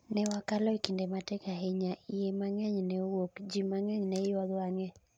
ne wakalo e kinde matek ahinya, iye mang'eny ne owuok, ji mang'eny ne ywago ang'e